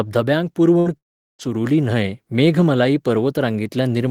धबधब्यांक पुरवण सुरुली न्हंय मेघमलाई पर्वतरांगेंतल्यान निर्माण